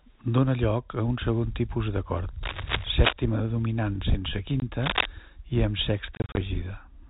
dóna lloc a un segon tipus d'acord: sèptima de dominant sense quinta, i amb sexta afegida.